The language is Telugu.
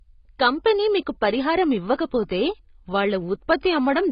కంపెనీ మీకు పరిహారం ఇవ్వకపోతే, వాళ్ళ ఉత్పత్తి అమ్మడం